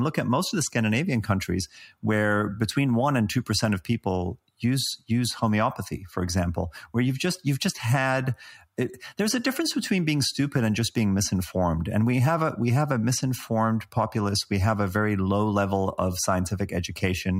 look at most of the Scandinavian countries where between one and two percent of people use use homeopathy, for example, where you've just you've just had. It, there's a difference between being stupid and just being misinformed, and we have a we have a misinformed populace. We have a very low level of scientific education